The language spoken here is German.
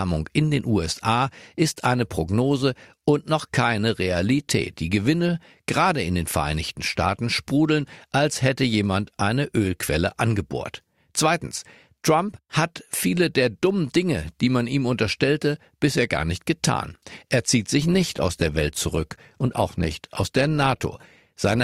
in den USA ist eine Prognose und noch keine Realität. Die Gewinne, gerade in den Vereinigten Staaten, sprudeln, als hätte jemand eine Ölquelle angebohrt. Zweitens, Trump hat viele der dummen Dinge, die man ihm unterstellte, bisher gar nicht getan. Er zieht sich nicht aus der Welt zurück und auch nicht aus der NATO. Seine